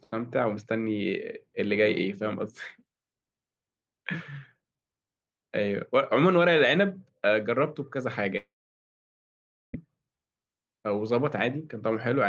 ومستمتع ومستني اللي جاي ايه فاهم قصدي ايوه و- عموما ورق العنب آه، جربته بكذا حاجة وظبط عادي كان طعمه حلو